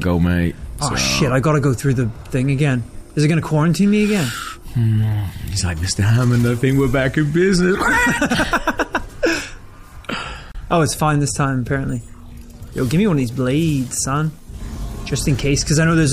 go, mate. Oh so. shit! I gotta go through the thing again. Is it gonna quarantine me again? Mm. He's like, Mr. Hammond, I think we're back in business. oh, it's fine this time, apparently. Yo, give me one of these blades, son. Just in case, because I know there's